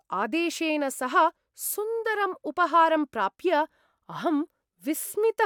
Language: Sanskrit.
आदेशेन सह सुन्दरम् उपहारं प्राप्य अहं विस्मितः